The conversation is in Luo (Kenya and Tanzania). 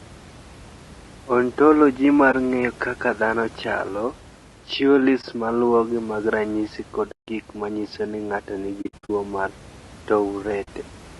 "Ontoloji mar ng’eyo kaka dhano chalo, chiwo list ma luwogi mag ranyisi kod gik ma nyiso ni ng’ato nigi tuwo mar Tourette."